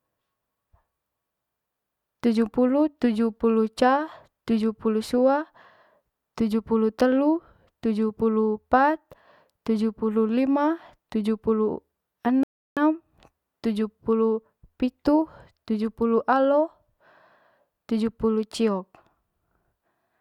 tujupulu tujupulu ca tujupulu sua tujupulu telu tujupulu pat tujupulu lima tujupulu enem tujupulu pitu tujupulu alo tujupulu ciok